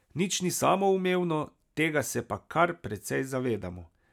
Nič ni samoumevno, tega se pa kar precej zavedamo.